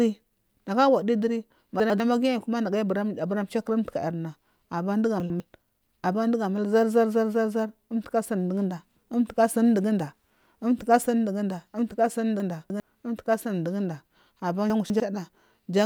duri nagu wadi nduri ndunamagiyi. Nagu buramchaku umtukayarna aban duga mul zarzarzar umtuka asuni mduguda umtuka asunuguda umtuka asunuguda umtuka asun mdugunda abanja mushada jangu